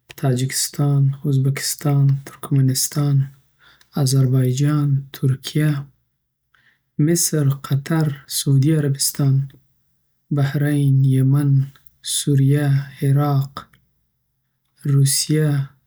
تاجکستان، ازبکستان، ترکمنستان، آزربایجان، ترکیه مصر، قطر، سعودی عربستان، بحرین، یمن، سوریه، عراق روسیه